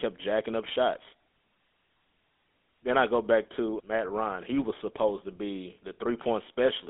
kept jacking up shots. Then I go back to Matt Ryan. He was supposed to be the three point specialist.